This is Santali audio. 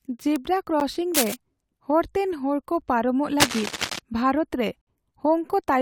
ᱡᱮᱵᱨᱟ ᱠᱨᱚᱥᱤᱝ ᱨᱮ ᱦᱚᱨᱛᱮᱱ ᱦᱚᱲᱠᱚ ᱯᱟᱨᱚᱢᱚᱜ ᱞᱟᱹᱜᱤᱫ ᱵᱷᱟᱨᱚᱛ ᱨᱮ ᱦᱚᱝᱠ